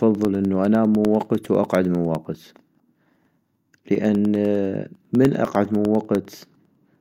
افضل انو انام من وقت واقعد من وقت - لان من اقعد من وقت